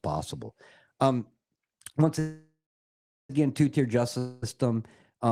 possible. Um, once again, two tier justice system.